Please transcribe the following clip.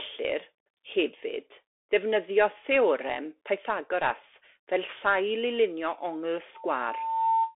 Gellir, hefyd, ddefnyddio Theorem Pythagoras fel sail i lunio ongl sgwâr.